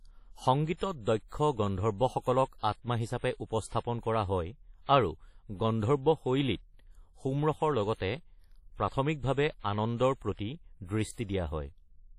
সংগীতত দক্ষ গন্ধৰ্বসকলক আত্মা হিচাপে উপস্থাপন কৰা হয়, আৰু গন্ধৰ্ব শৈলীত সোম ৰসৰ লগতে প্ৰাথমিকভাৱে আনন্দৰ প্ৰতি দৃষ্টি দিয়া হয়।